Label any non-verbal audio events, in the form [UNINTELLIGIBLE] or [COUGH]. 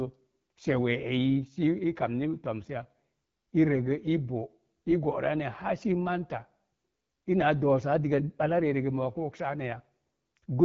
gə sewiya ai yi i kamni toms ya, i regə i bo. i go'rə aneya, haa sii. [UNINTELLIGIBLE] Ina doosaa diga bala ri'eri ga, mii kə oksə aneya.